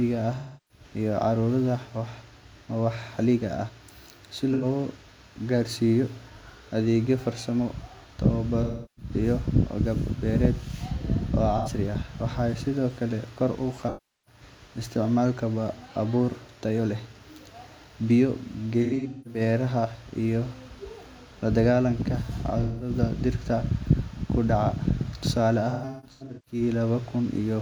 beeraleyda, bixinta tababaro iyo qalab casri ah si kor loogu daryeelka dhulka beeraleyda si ay ugu beeraan si waarta, iyo ilaalinta deegaanka. Sidoo